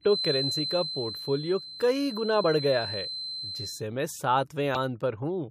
Cryptocurrency का portfolio कई गुना बढ़ गया है जिससे मैं सातवें आसमान पर हूँ।